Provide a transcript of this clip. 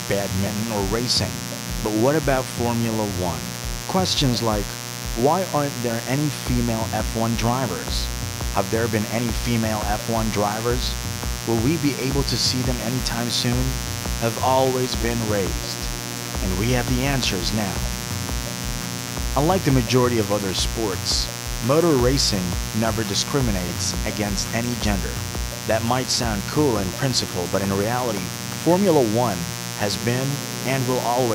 badminton or racing. But what about Formula One? Questions like why aren't there any female F1 drivers? Have there been any female F1 drivers? Will we be able to see them anytime soon? Have always been raised. And we have the answers now. Unlike the majority of other sports, motor racing never discriminates against any gender. That might sound cool in principle, but in reality, Formula One has been and will always